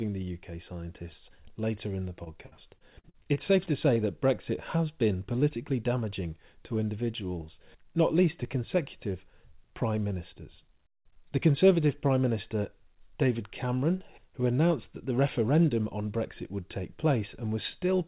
the UK scientists later in the podcast. It's safe to say that Brexit has been politically damaging to individuals, not least to consecutive prime ministers. The Conservative Prime Minister David Cameron, who announced that the referendum on Brexit would take place and was still